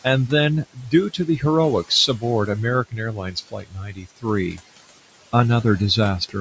and then, due to the heroics aboard American Airlines Flight 93, another disaster